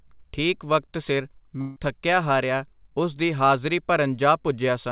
ਠੀਕ ਵਕਤ ਸਿਰ ਮੈਂ ਥੱਕਿਆ-ਹਾਰਿਆ ਉਸ ਦੀ ਹਾਜ਼ਰੀ ਭਰਨ ਜਾ ਪੁੱਜਿਆ